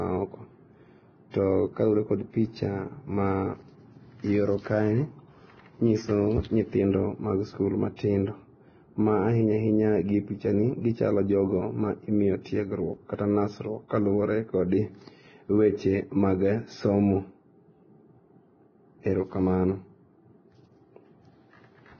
maoko. To kalure kod picha maioro kae nyiso nyithindo mag skul matindo ma ainyainya gi e pichani gichalo jogo ma imiyo tiergruok kata nasruok kaluore kodi weche mag somo. Erokamano.